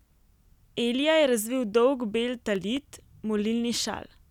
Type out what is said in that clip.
Elija je razvil dolg bel talit, molilni šal.